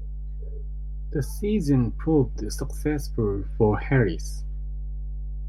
The season proved successful for Harris.